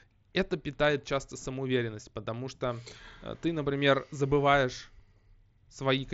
это питает часто самоуверенность, потому что э, ты, например, забываешь свои